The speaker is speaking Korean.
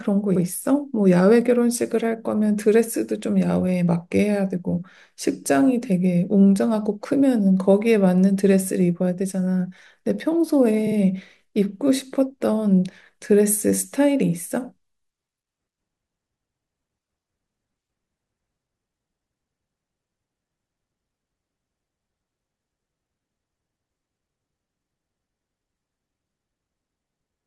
그런 거 있어? 뭐 야외 결혼식을 할 거면 드레스도 좀 야외에 맞게 해야 되고, 식장이 되게 웅장하고 크면은 거기에 맞는 드레스를 입어야 되잖아. 근데 평소에 입고 싶었던 드레스 스타일이 있어?